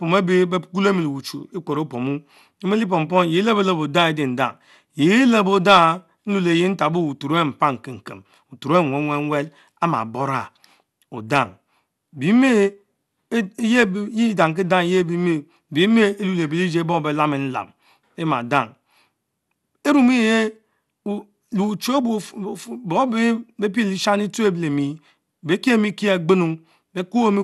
porn each bekwolemi le uchu Expercopomu emile pom Pom yeh lebelebo odang edindang, anh ebebo Odang nhueleri ntaploo buturo empan Kemkem the bufraro ehh nwel Welwel amas bora odang bil bieme edang kilden bie bee meh eme leben lijil bom ebe lamkie lam, emadang enumirer le buchar-bu bom eben piele shami tsuen le mie bekiemie kie aqbenu mie kno